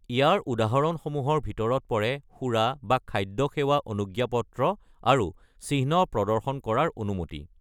ইয়াৰ উদাহৰণসমুহৰ ভিতৰত পৰে সুৰা বা খাদ্য সেৱা অনুজ্ঞাপত্ৰ আৰু চিহ্ন প্ৰদৰ্শন কৰাৰ অনুমতি।